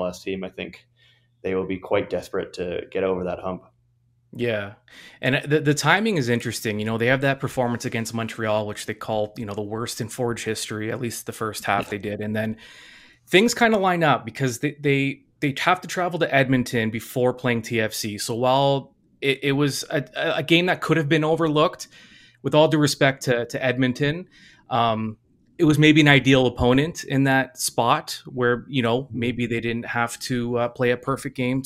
MLS team, I think they will be quite desperate to get over that hump. Yeah. And the, the timing is interesting. You know, they have that performance against Montreal, which they call, you know, the worst in Forge history, at least the first half they did. And then things kind of line up because they, they, they have to travel to Edmonton before playing TFC. So while it, it was a, a, game that could have been overlooked, with all due respect to, to Edmonton, um, it was maybe an ideal opponent in that spot where you know maybe they didn't have to uh, play a perfect game